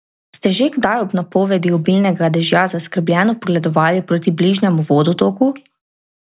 Ste že kdaj ob napovedi obilnega dežja zaskrbljeno pogledovali proti bližnjemu vodotoku?